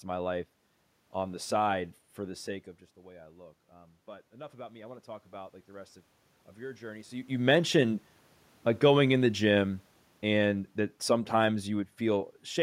of my life on the side for the sake of just the way I look. Um, but enough about me. I want to talk about like the rest of of your journey. So you, you mentioned like going in the gym and that sometimes you would feel